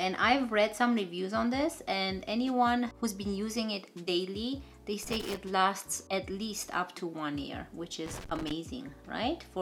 And I've read some reviews on this and anyone who's been using it daily they say it lasts at least up to one year, which is amazing, right?